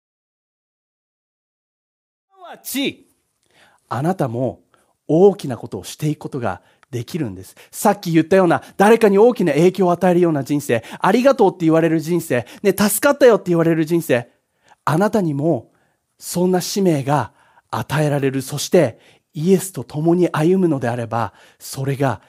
値は大幅にアップするすなわちあなたも大きなことをしていくことができるんですさっき言ったような誰かに大きな影響を与えるような人生ありがとうって言われる人生、ね、助かったよって言われる人生あなたにもそんな使命が与えられるそしてイエスと共に歩むのであればそれが